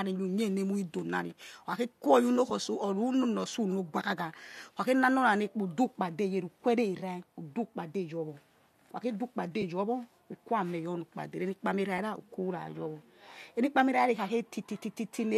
who nye eni emoi ido na ri okha khei quo yi uno khi otsu otsu uno guagaga who khananor ra neh kpo eudu ukpade ye̱ era who̱ quererah who do ukpade your wor who kha khei du ukpa de your wor uku ameh your onu ukpade onu ikpamera rah ekha khie titititi neh